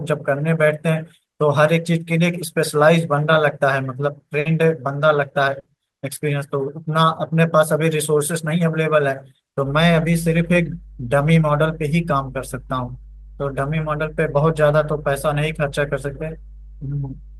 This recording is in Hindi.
जब करने बैठते हैं तो हर एक चीज़ के लिए एक स्पेशलाइज बंदा लगता है मतलब ट्रेंड बंदा लगता है एक्सपीरियंस तो उतना अपने पास अभी रिसोर्सेस नहीं अवेलेबल है तो मैं अभी सिर्फ एक डमी मॉडल पे ही काम कर सकता हूँ तो डमी मॉडल पे बहुत ज्यादा तो पैसा नहीं खर्चा कर सकते हम्म,